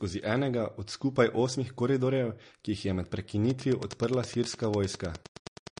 skozi enega od skupaj osmih koridorjev, ki jih je med prekinitvijo odprla sirska vojska.